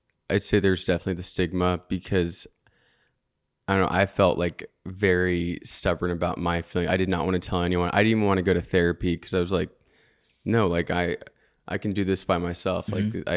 I'd say there's definitely the stigma because I don't know, I felt like very stubborn about my feeling. I did not want to tell anyone. I didn't even want to go to therapy because I was like, no, like I I can do this by myself. Mm-hmm. Like